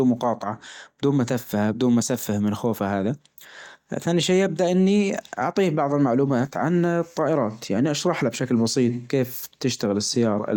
مقاطعة بدون ما تفهه بدون ما اسفه من خوفه هذا، ثاني شي يبدأ إني أعطيه بعظ المعلومات عن الطائرات يعني أشرح له بشكل بسيط كيف تشتغل السيارة